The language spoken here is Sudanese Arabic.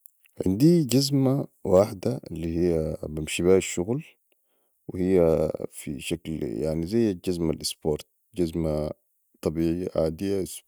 عندي جزمه واحده الهيا بمشي بيها الشغل وهيا في شكل زي الحزمه الاسبورت جزمه طبيعة عاديه